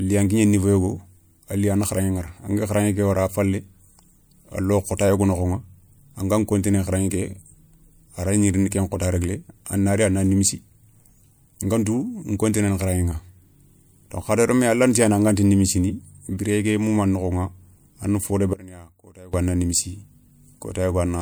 li an kigné niveau yogo a li anda kharaηe ηara, anda kharaηe ké wara a falé, a lo khota yogo nokhoηa angan kontiné kharaηe ké a ragni riini ken khota réglé a na ri a na nimissi. Ngana tou continéné kharaηeηa. Donc hadama remme a lanta gnana an ganta nimissini biréyé ké mouma nokhoηa a na fo débérina kota yogo a na nimissi kota yogo a na